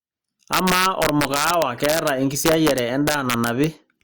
amaa ormukaawa keeta enkisiayiare endaa nanapi